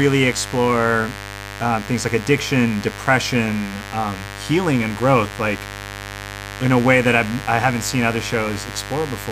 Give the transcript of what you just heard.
really explore um, things like addiction, depression, um, healing, and growth, like in a way that I've I haven't seen other shows explore